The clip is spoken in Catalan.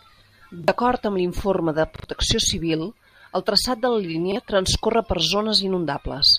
D'acord amb l'informe de Protecció Civil, el traçat de la línia transcorre per zones inundables.